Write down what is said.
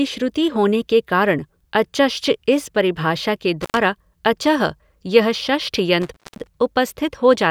श्रुति होने के कारण अचश्च इस परिभाषा के द्वारा अचः यह षष्ठ्यन्त उपस्थित हो